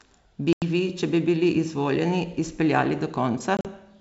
Bi vi, če bi bili izvoljeni, izpeljali do konca?